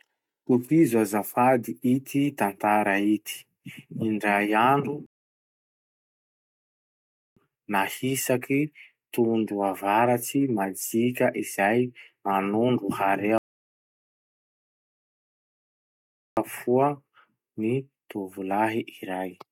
Tohizo azafady ity tantara ity noforony ity: Indray andro nahisaky tondroavaratsy majika izay manondro harea foa ny tovolahy iray.